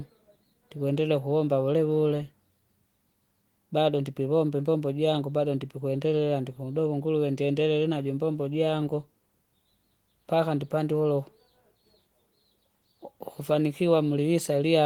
ndikwendelea ukuvomba vulevule, bado ndipivomba imbombo jangu bado ndipikwendelea ndikudoma unguluwe ndiendelea najo imbombo jangu, mpaka ndipandulo, u- ukufanikiwa mulivisa